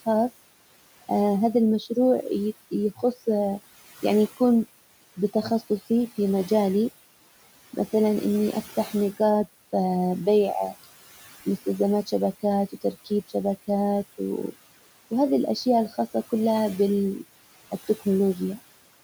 خاص هذا المشروع يخص يعني يكون بتخصصي في مجالي. مثلا اني افتح نقاط بيع مستلزمات شبكات وتركيب شبكات وهذه الاشياء الخاصة كلها بالتكنولوجيا.